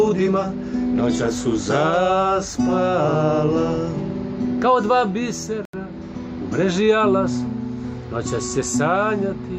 grudima, noća su zaspala kao dva bisera u mreži alas noćas se sanjati